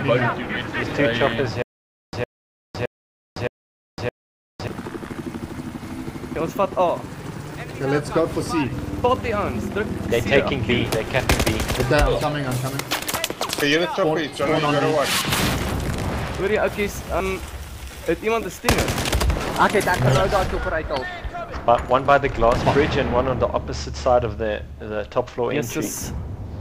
both There's two choppers here. Okay, let's fight oh. R. Okay, let's go for C. Both the arms. They're, they're taking B. They're capping B. I'm coming. I'm coming. Hey, you're the top each. you gotta watch. Wil jy oudjies, ehm um, het iemand 'n stinger? Okay, that's ek gaan nou daartoe vooruit al. But one by the glass bridge and one on the opposite side of the the top floor yes, entry. Yes.